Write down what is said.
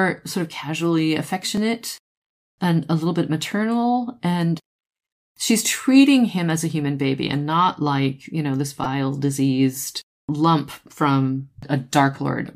more sort of casually affectionate and a little bit maternal and she's treating him as a human baby and not like, you know, this vile, diseased lump from a Dark Lord,